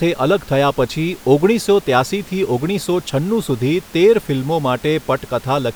અલગ થયા પછી ઓગણીસો ત્યાસીથી ઓગણીસો છન્નું સુધી તેર ફિલ્મો માટે પટકથા